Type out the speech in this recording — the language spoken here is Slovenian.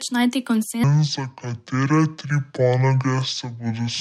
najti konsenz za katere tri panoge se bodo